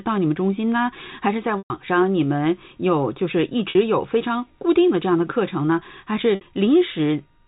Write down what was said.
到你们中心呢，还是在网上？你们有就是一直有非常固定的这样的课程呢，还是临时